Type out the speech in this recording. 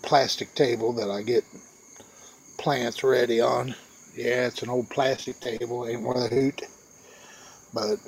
plastic table that I get plants ready on. Yeah, it's an old plastic table, ain't worth a hoot. But